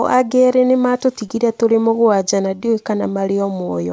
angĩ erĩ nĩ maatũtigire tũrĩ mũgwanja na ndiũĩ kana marĩ o muoyo.